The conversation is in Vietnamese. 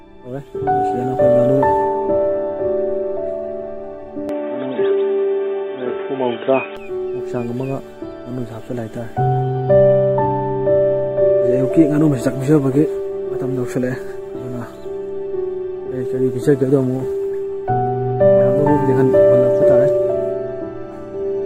thôi Mình sẽ nó không nó nuôi Nó nuôi Rồi ra Một sáng của mắc ạ Nó nuôi sạp lại tay Giờ yêu kỹ ngã nuôi mình giặc mình sơ vào kỹ Mà tâm đầu vâng sẽ lẽ đi mình sẽ kiểu đồ mua Hãy subscribe cho kênh Ghiền Mì Gõ